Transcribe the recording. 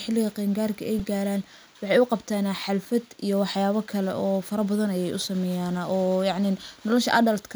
xiliga qeen garka ay garan, waxay u qabtana xalfad iyo waxyabo kale oo farabadan ayay usameyana, oo yacnin nolosha adult